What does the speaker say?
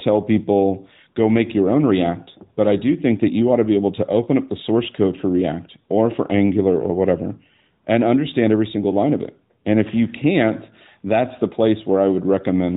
tell people go make your own React, but I do think that you ought to be able to open up the source code for React or for Angular or whatever, and understand every single line of it. And if you can't, that's the place where I would recommend